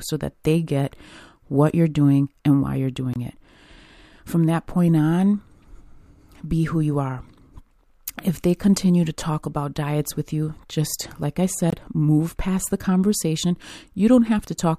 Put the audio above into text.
so that they get what you're doing and why you're doing it. From that point on, be who you are if they continue to talk about diets with you, just like I said, move past the conversation. You don't have to talk